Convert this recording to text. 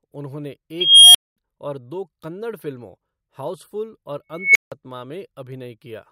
उन्होंने एक और दो कन्नड़ फिल्मों, हाउसफ़ुल और अंतरात्मा, में अभिनय किया।